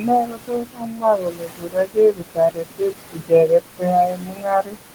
Anee kotos amwaa kole koracheruu taretet ichekeet koyae "mung'areet"